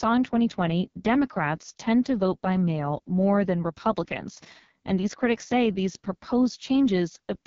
saw in 2020, Democrats tend to vote by mail more than Republicans. And these critics say these proposed changes